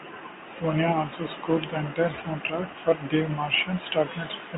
Sonia also scored the entire soundtrack for Dave Marshall's documentary film